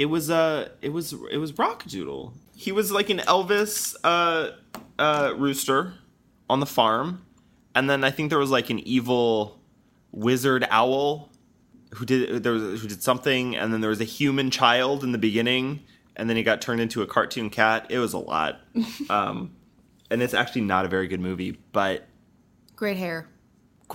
It was a. Uh, it was it was Rock-a-Doodle. He was like an Elvis uh, uh, rooster on the farm and then I think there was like an evil wizard owl who did there was, who did something, and then there was a human child in the beginning, and then he got turned into a cartoon cat. It was a lot, um, and it's actually not a very good movie, but great hair,